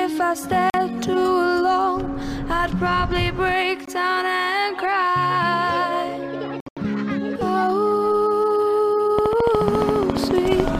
if I step to probably break down and cry. Oh, sweet